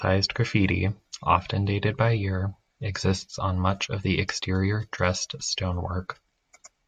Incised graffiti, often dated by year, exists on much of the exterior dressed stonework.